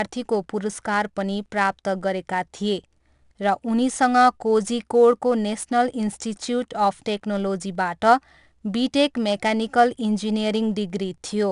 पुरस्कार पनि प्राप्त गरेका थिए र उनीसँग कोझिकोडको नेसनल इन्स्टिच्युट अफ टेक्नोलोजीबाट बिटेक मेकानिकल इन्जिनियरिङ डिग्री थियो।